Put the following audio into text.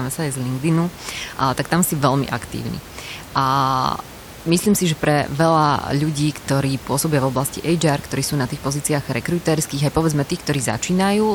sa aj z LinkedInu, uh, tak tam si veľmi aktívny. A Myslím si, že pre veľa ľudí, ktorí pôsobia v oblasti HR, ktorí sú na tých pozíciách rekrutérských, aj povedzme tých, ktorí začínajú,